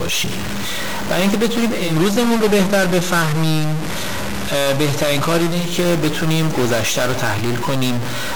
باشیم برای اینکه بتونیم امروزمون رو بهتر بفهمیم بهترین کار اینه که بتونیم گذشته رو تحلیل کنیم